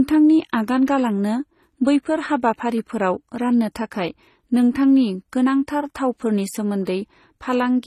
नोंथांनि आगान गालांनो, बैफोर हाबाफारिफोराव राननो थाखाय नोंथांनि गोनांथार थावफोरनि सोमोन्दै फालांगि